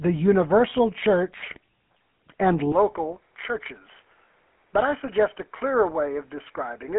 the universal church and local churches. But I suggest a clearer way of describing